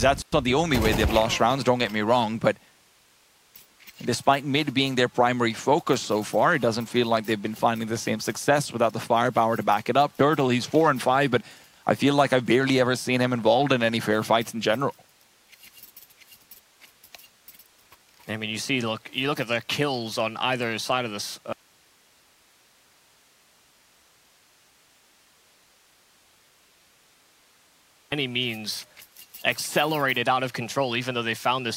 that's not the only way they've lost rounds, don't get me wrong, but Despite mid being their primary focus so far, it doesn't feel like they've been finding the same success without the firepower to back it up. Turtle, he's four and five, but I feel like I've barely ever seen him involved in any fair fights in general. I mean, you see, look, you look at the kills on either side of this any means accelerated out of control, even though they found this